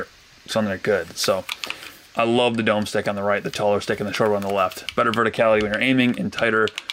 it's on there good. So I love the dome stick on the right, the taller stick, and the shorter on the left. Better verticality when you're aiming and tighter